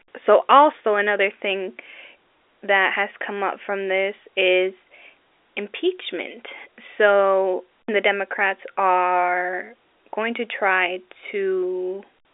So also another thing that has come up from this is impeachment. So the Democrats are going to try to